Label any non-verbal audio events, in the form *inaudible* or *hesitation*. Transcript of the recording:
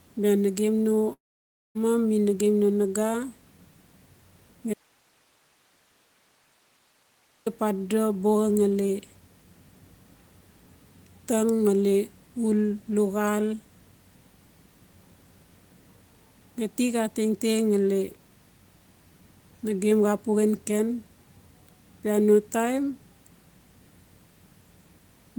Bia namang no mo mi no naga geti xap adodo buxa *hesitation* ngali taing ngali ul luxal, geti xa tengteng ngali nagem pu xa xenken, bia no taim